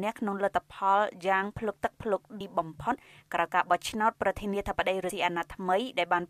នះក្នុងលទ្ធផលយ៉ាងភ្លុកទឹកភ្លុកបំផុតក្រៅការបោះឆ្នោតប្រធានាធិបតីរស៊ីអាណត្តិថ្មីដែលបាន